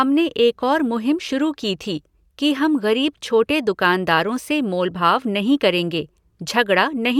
हमने एक और मुहिम शुरू की थी कि हम ग़रीब छोटे दुकानदारों से मोलभाव नहीं करेंगे, झगड़ा नहीं